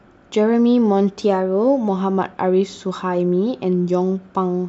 Jeremy Monteiro Mohammad Arif Suhaimi and Yong Pung